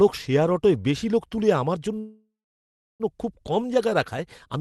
share অটোয় বেশি লোক তুলে আমার জন্য খুব কম জায়গা রাখায় আমি